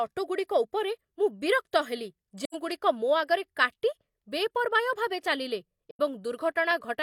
auto ଗୁଡ଼ିକ ଉପରେ ମୁଁ ବିରକ୍ତ ହେଲି ଯେଉଁଗୁଡ଼ିକ ମୋ ଆଗରେ କାଟି ବେପର୍ବାୟ ଭାବେ ଚାଲିଲେ, ଏବଂ ଦୁର୍ଘଟଣା